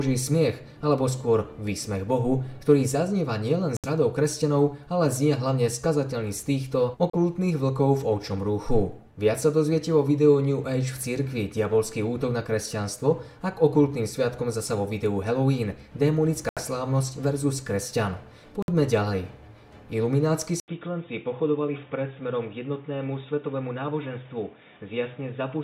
boží smiech, alebo skôr výsmech Bohu, ktorý zaznieva nielen z radou kresťanov, ale znie hlavne skazateľný z týchto okultných vlkov v ovčom rúchu. Viac sa dozviete vo videu New Age v cirkvi, diabolský útok na kresťanstvo a k okultným sviatkom zasa vo videu Halloween, démonická slávnosť versus kresťan. Poďme ďalej. Iluminátsky spiklenci pochodovali vpred smerom k jednotnému svetovému náboženstvu s jasne